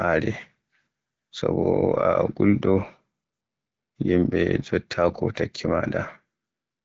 jama'are, so bo a gulɗo yimɓe joɗaatako e takki maaɗa